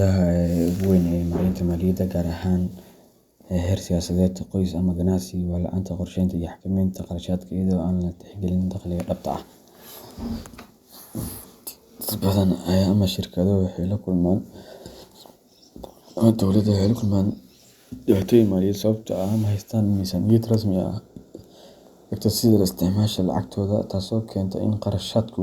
ugu weyn ee maareynta maaliyadda, gaar ahaan heer shaqsiyeed, qoys ama ganacsi, waa la’aanta qorsheynta iyo xakameynta kharashaadka iyadoo aan la tixgelin dakhliga dhabta ah. Dad badan ama shirkado waxay la kulmaan dhibaatooyin maaliyadeed sababtoo ah ma haystaan miisaaniyad rasmi ah oo hagta sida loo isticmaalo lacagtooda, taasoo keenta